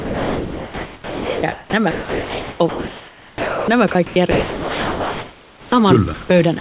ja todennut, että mitenkä nämä kaikki ovat, nämä kaikki järjestöt on saatu saman Kyllä. pöydän